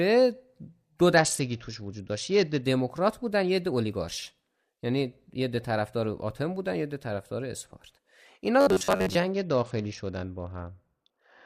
دو دستگی توش وجود داشت یه عده دموکرات بودن یه عده اولیگارش یعنی یه ده طرفدار آتم بودن یه ده طرفدار اسپارت اینا دوچار جنگ داخلی شدن با هم